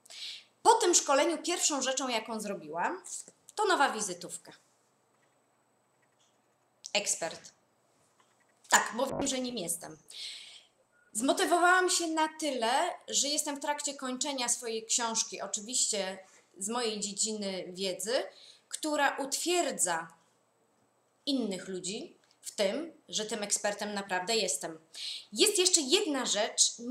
tym szkoleniu pierwszą rzeczą, jaką zrobiłam, to nowa wizytówka. Ekspert. Tak, bo wiem, że nim jestem. Zmotywowałam się na tyle, że jestem w trakcie kończenia swojej książki, oczywiście z mojej dziedziny wiedzy, która utwierdza innych ludzi w tym, że tym ekspertem naprawdę jestem. Jest jeszcze jedna rzecz